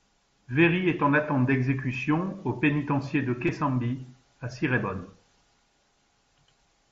Very est en attente d'exécution au pénitencier de Kesambi à Cirebon.